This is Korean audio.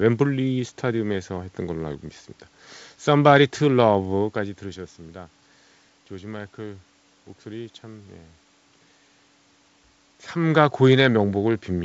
웸블리 스타디움에서 했던 걸로 알고 있습니다. Somebody to Love까지 들으셨습니다. 조지 마이클 목소리 참 네. 삼가 고인의 명복을